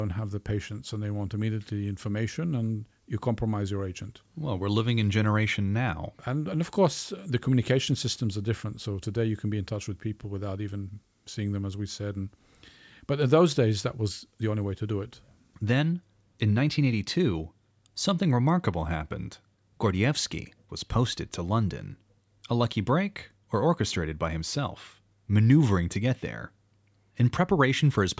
have the patience and they want immediately information and you compromise your agent. Well, we're living in generation now. And, and of course, the communication systems are different. So today you can be in touch with people without even seeing them, as we said. And, but in those days, that was the only way to do it. Then, in 1982, something remarkable happened. Gordievsky was posted to London. A lucky break, or orchestrated by himself, maneuvering to get there. In preparation for his